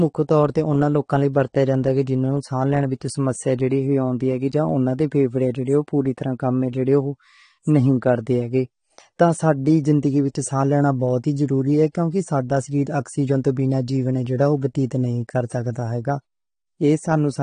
مکّھ طور تے اوہناں لوکاں لئی ورتیا جاندا اے جنہاں نوں سانس لینے وچ مسئلہ ہوندا اے، کیونکہ اوہناں دے پھپھڑے پوری طرح کام نہیں کر دے۔ سانس لینا بہت ضروری ہوندا اے کیونکہ ساڈا شریر آکسیجن توں بنا جیون نہیں لنگ سکدا